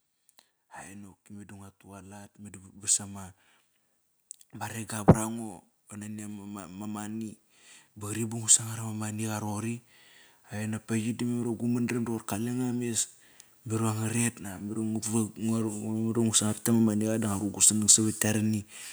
Ae nopki me da ngua tualat. Meda vasama ba rega vrango ve naniama ma money. Ba qri ba ngu sangar ama maniqa roqori, de nak pa yi di memar iva gu mandaram di qoir kale nga mes. Memar iva nga ret nak. Memar iva ngu sangar yak ama maniqa da ngua ru gu sanang savat yarani.